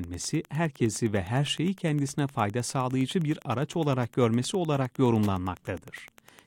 herkesi ve her şeyi kendisine fayda sağlayıcı bir araç olarak görmesi olarak yorumlanmaktadır